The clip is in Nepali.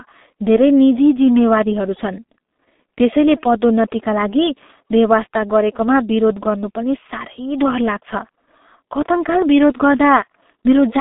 धेरै निजी जिम्मेवारीहरू छन्, त्यसैले पदोन्नतिका लागि बेवास्ता गरेकामा विरोध गर्नु पनि साह्रै डर लाग्छ। कथङ्काल विरोध गर्दा मेरो